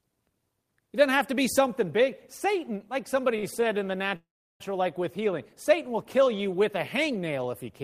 It doesn't have to be something big. Satan, like somebody said in the natural, like with healing, Satan will kill you with a hangnail if he